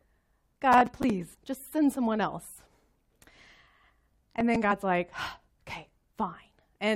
God, please, just send someone else. And then God's like, Okay, fine.